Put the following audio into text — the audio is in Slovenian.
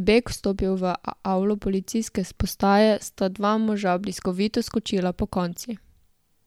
Beg vstopil v avlo policijske postaje, sta dva moža bliskovito skočila pokonci.